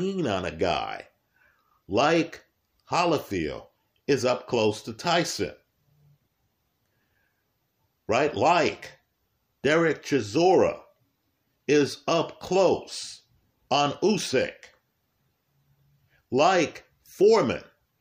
lean on a guy like Holyfield is up close to Tyson. Right? Like Derek Chisora is up close on Usyk. Like Foreman